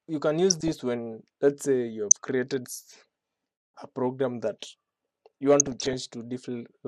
you can use this when let's say you have created a program that you want to change to different